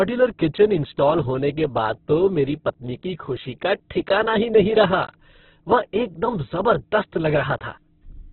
Modular kitchen install होने के बाद तो मेरी पत्नी की खुशी का ठिकाना ही नहीं रहा। वह एकदम ज़बरदस्त लग रहा था!